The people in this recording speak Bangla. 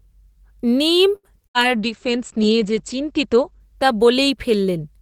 নঈম তাঁর ডিফেন্স নিয়ে যে চিন্তিত তা বলেই ফেললেন